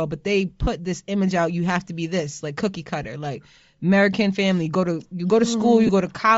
but they put this image out. You have to be this, like cookie cutter, like American family. Go to you go to school, you go to college,